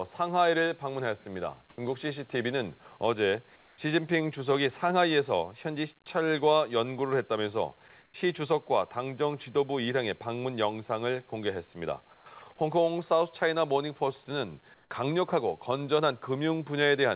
상하이를 방문했습니다. 중국 CCTV는 어제 시진핑 주석이 상하이에서 현지 시찰과 연구를 했다면서 시 주석과 당정 지도부 일행의 방문 영상을 공개했습니다. 홍콩 사우스 차이나 모닝포스트는 강력하고 건전한 금융 분야에 대한